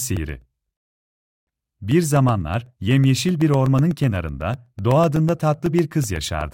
sihri. Bir zamanlar yemyeşil bir ormanın kenarında Doğa adında tatlı bir kız yaşardı.